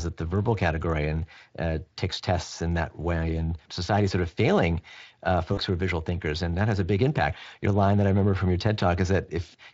at the verbal category and uh, takes tests in that way. And society sort of failing uh, folks who are visual thinkers, and that has a big impact. Your line that I remember from your TED talk is that if